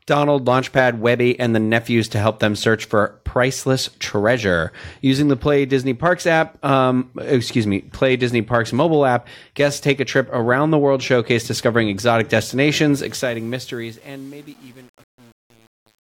Donald, Launchpad, Webby, and the nephews to help them search for priceless treasure. Using the Play Disney Parks app, um, excuse me, Play Disney Parks mobile app, guests take a trip around the world showcase discovering exotic destinations, exciting mysteries, and maybe even a few thieves, villains,